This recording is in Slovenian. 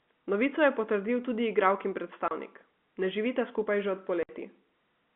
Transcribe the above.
Novico je potrdil tudi igralkin predstavnik: "Ne živita skupaj že od poleti.